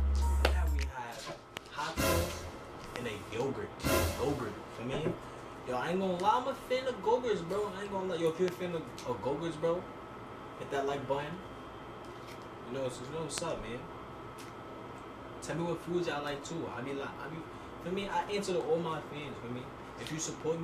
ain't gonna lie, I'm a fan of Gogurts, bro. I ain't gonna lie. Yo, if you're a fan of, of Gogurts, bro, hit that like button. You know, so you know what's up, man. Tell me what foods I like too. I be like, I be, for me, I answer to all my fans. For me, if you support